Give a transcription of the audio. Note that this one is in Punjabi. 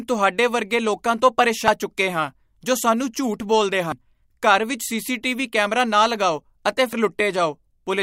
ਤੁਹਾਡੇ ਵਰਗੇ ਲੋਕਾਂ ਤੋਂ ਪਰੇਸ਼ਾਨ ਆ ਚੁੱਕੇ ਹਾਂ ਜੋ ਸਾਨੂੰ ਝੂਠ ਬੋਲਦੇ ਹਨ, ਘਰ ਵਿੱਚ ਸੀ.ਸੀ.ਟੀ.ਵੀ. ਕੈਮਰਾ ਨਾ ਲਗਾਓ ਅਤੇ ਫਿਰ ਲੁੱਟੇ ਜਾਓ